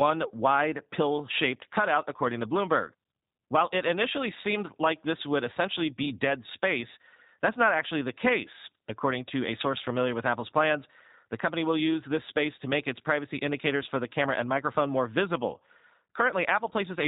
one wide pill shaped cutout, according to Bloomberg. While it initially seemed like this would essentially be dead space, that's not actually the case. According to a source familiar with Apple's plans, the company will use this space to make its privacy indicators for the camera and microphone more visible. Currently, Apple places a